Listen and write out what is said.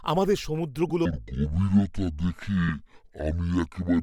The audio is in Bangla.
আমাদের সমুদ্রগুলোর গভীরতা দেখে আমি একেবারে